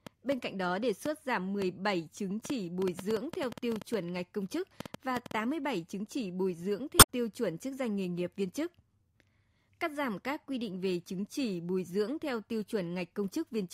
Bên cạnh đó, đề xuất giảm 17 chứng chỉ bồi dưỡng theo tiêu chuẩn ngạch công chức và 87 chứng chỉ bồi dưỡng theo tiêu chuẩn chức danh nghề nghiệp viên chức cắt giảm các quy định về chứng chỉ bồi dưỡng theo tiêu chuẩn ngạch công chức viên